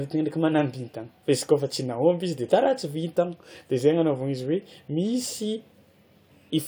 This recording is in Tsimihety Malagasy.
vintana ndraiky manam- bintagna fa izy kaofa tsy nahomby izy de ta ratsy vintagna de zay agnanaovagna izy hoe misy